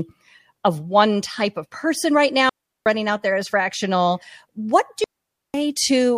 of one type of person right now running out there as fractional. What do say to